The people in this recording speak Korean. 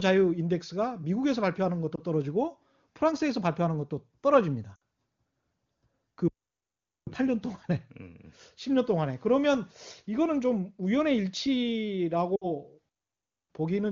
자유 인덱스가 미국에서 발표하는 것도 떨어지고 프랑스에서 발표하는 것도 떨어집니다. 그 8년 동안에, 음. 10년 동안에. 그러면 이거는 좀 우연의 일치라고 보기는